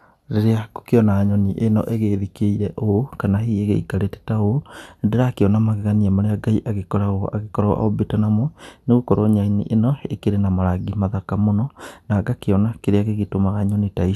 Rĩrĩa ngũkĩona nyoni ĩno ĩgĩthikĩire ũũ, kana hihi ĩgĩikarĩte ta ũũ, nĩndĩrakĩona magegania marĩa Ngai ĩgĩkoragwo agĩkorwo ombĩte namo, nĩgũkorwo nyoni ĩno, ĩkĩrĩ na marangi mathaka mũno, na ngakĩona kĩrĩa gĩgĩtũmaga nyoni ta